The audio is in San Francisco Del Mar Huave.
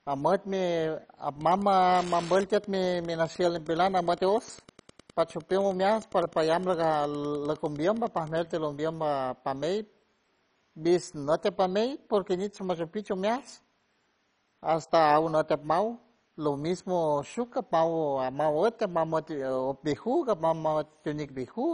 amotmi amama mambolt tietld mi mi nashiel en velana meateos pachupiold umias para payam laga locom biolmo pamey tilombiold pamey vis noten pamey porque ñist machupichu meats hasta agua natean mawt lo mismo shuca mawa mawete mamation mi juga mamaw ti uñin mi juga